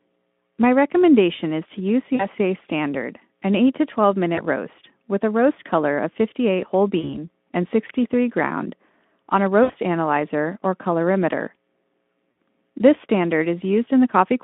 My recommendation is to use the SCA standard, an 8 to 12 minute roast, with a roast color of 58 whole bean and 63 ground, on a roast analyzer or colorimeter this standard is used in the Coffee